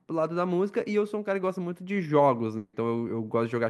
pro lado da música, e eu sou um cara que gosta muito de jogos, né? Então eu, eu gosto de jogar